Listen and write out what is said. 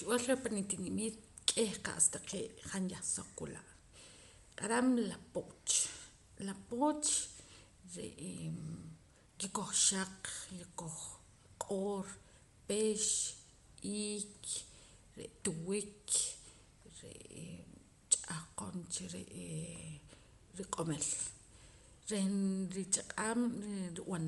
reh pan nitinimiit k'eh qa'sa taqee' han yah soq wula' q'aram la pooch la pooch re'ee nkikoj xaq kikoj q'oor pix iik re' tuwik re'ee ch'ahqon re'ee riq'omil reh richaq'aam reh nrib'anara